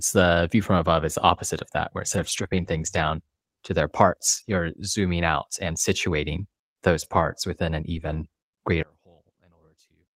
the view from above is the opposite of that, where instead of stripping things down to their parts, you're zooming out and situating those parts within an even greater whole in order to